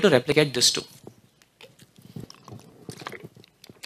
to replicate this too.